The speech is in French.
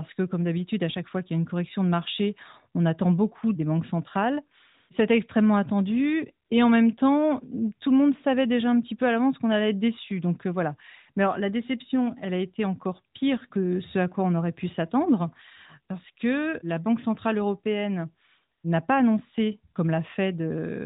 parce que, comme d'habitude, à chaque fois qu'il y a une correction de marché, on attend beaucoup des banques centrales. C'était extrêmement attendu, et en même temps, tout le monde savait déjà un petit peu à l'avance qu'on allait être déçu. Donc euh, voilà. Mais alors, la déception, elle a été encore pire que ce à quoi on aurait pu s'attendre, parce que la Banque Centrale Européenne n'a pas annoncé, comme l'a fait